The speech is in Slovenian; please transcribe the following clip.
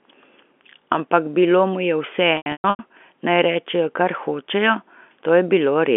Ampak bilo mu je vseeno, naj rečejo, kar hočejo, to je bilo